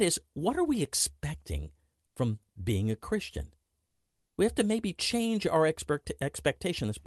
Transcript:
is what are we expecting from being a Christian? We have to maybe change our expect- expectation. This